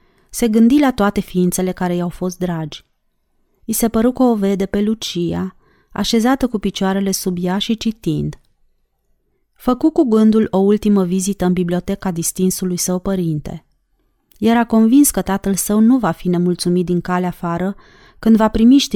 se gândi la toate ființele care i-au fost dragi. I se păru că o vede pe Lucia, așezată cu picioarele sub ea și citind. Făcu cu gândul o ultimă vizită în biblioteca distinsului său părinte. Era convins că tatăl său nu va fi nemulțumit din calea afară când va primi